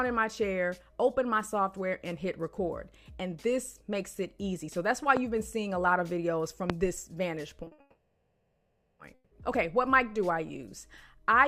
in my chair, open my software, and hit record. And this makes it easy. So that's why you've been seeing a lot of videos from this vantage point. Okay, what mic do I use? I